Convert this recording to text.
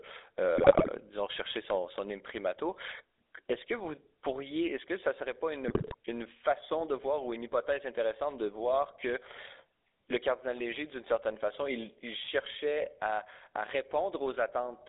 euh, disons, chercher son, son imprimatur. Est-ce que vous pourriez, est-ce que ça ne serait pas une, façon de voir ou une hypothèse intéressante de voir que le cardinal Léger, d'une certaine façon, il, cherchait à, répondre aux attentes